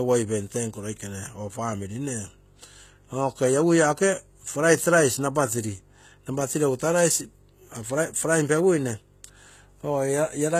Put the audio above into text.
oi pem tenko loikene or family nee okay egu ia oke prik rice, namba three, namba three egu taa rice prine pegueine or ia